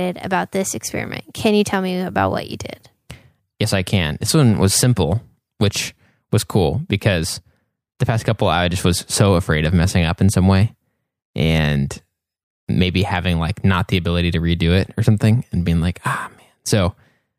about this experiment. Can you tell me about what you did? Yes, I can. This one was simple, which was cool because the past couple I just was so afraid of messing up in some way. And maybe having like not the ability to redo it or something and being like, ah, man. So